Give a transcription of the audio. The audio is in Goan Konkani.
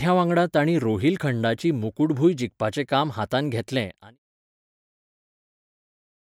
मराठ्यांवांगडा तांणी रोहिलखंडाचीं मुकुटभूंय जिखपाचें काम हातांत घेतलें आनी जबीताखानाचो पराभव करून